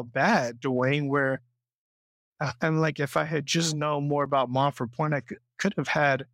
bad, Dwayne, where uh, and like, if I had just known more about Montford Point, I could, could have had